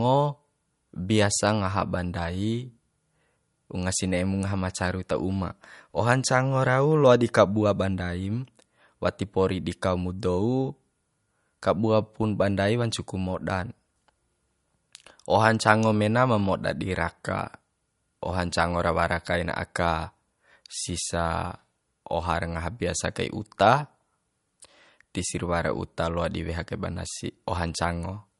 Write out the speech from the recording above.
ncango biasa ngaha ba ndai unga si ne'emu ngaha ma caru ta uma oha ncango rau loa di kabua ba ndaim wati pori di kau mu dou kabua pun ba ndai wancu ku modan oha ncango mena ma moda di raka oha ncango ra wara kaina aka sisa oha ra ngaha biasa kai uta tisir wara uta loa di weha kai ba nasi oha ncango